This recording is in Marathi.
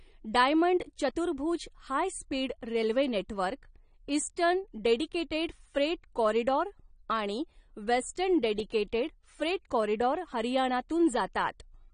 डायमंड चतुर्भुज high speed railway network, eastern dedicated freight corridor आणि वेस्टर्न डेडिकेटेड फ्रेट कॉरिडॉर हरियाणातून जातात.